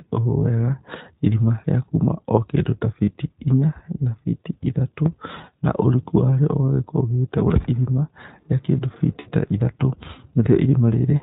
ũũ wega, ĩrima rĩa kuma ũ kĩndũ ta biti inya na biti ĩthatũ na ũriku warĩo ũgagĩkorwo ũgĩgĩtegũra ĩrima rĩa kĩndũ biti ta ithatũ narĩo ĩrima rĩrĩ